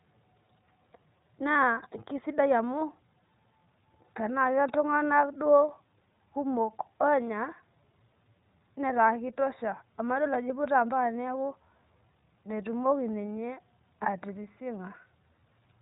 naa kisdai amu tenaa keltunganak duo kumok oonya, netaa kitosha, amu adol ajo iputa mpaka neeku metumoki ninye atipising'a.